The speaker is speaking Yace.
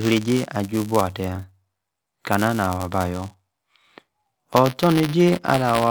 irej́íe. adi-ebwoa tayaa. kanaa. naa-awor. aba-ayor. ostorne-j́íe. ala-wor